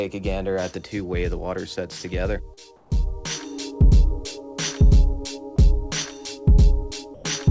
Take a gander at the two Way of Water sets together.